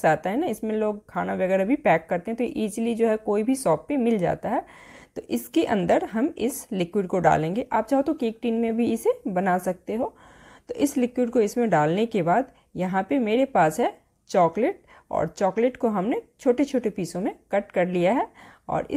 आता है ना इसमें लोग खाना वगैरह भी पैक करते हैं तो ईजिली जो है कोई भी शॉप पे मिल जाता है तो इसके अंदर हम इस लिक्विड को डालेंगे आप चाहो तो केक टिन में भी इसे बना सकते हो तो इस लिक्विड को इसमें डालने के बाद यहाँ पे मेरे पास है चॉकलेट और चॉकलेट को हमने छोटे छोटे पीसों में कट कर लिया है और